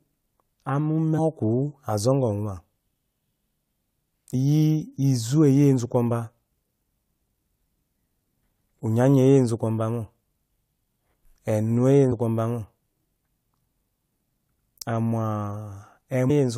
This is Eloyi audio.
ama umme wu okuwu azɔgɔwuma eyi izu eyi ezukoba unyanyi eyi ezukoba ma enu eyi